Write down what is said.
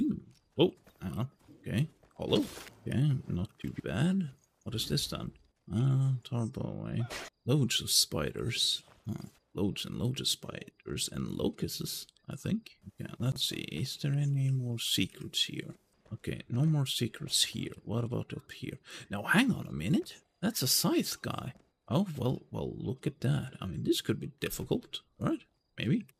tube. Oh, hang uh-huh, on, okay, hollow. Okay, not too bad. What is this then? Ah, uh, tarboy. Loads of spiders. Huh loads and loads of spiders and locusts, I think. Yeah, let's see, is there any more secrets here? Okay, no more secrets here. What about up here? Now, hang on a minute. That's a scythe guy. Oh, well, well, look at that. I mean, this could be difficult, right? Maybe.